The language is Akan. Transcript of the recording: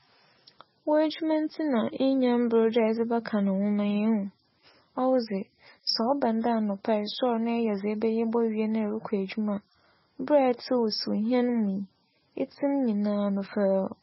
W'edwuma ntsi na nnya mber dɛ ebɛkan nwoma yi ehu. ͻwo dze sɛ ͻba no dɛ anapa esoɛr na eyɛ dza ebɛyɛ nyinara wie na erobͻkͻ edwuma a, ber aetse wusu hɛn mu no, etse mu nyinaa no fa